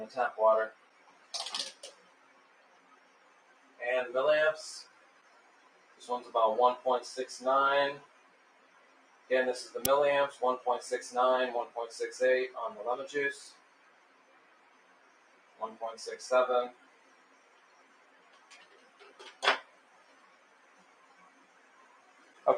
the tap water. And milliamps. This one's about 1.69. Again, this is the milliamps, 1.69, 1.68 on the lemon juice. 1.67.